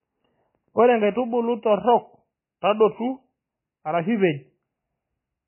Ore inkaitubulu torok tadotu arashu ipej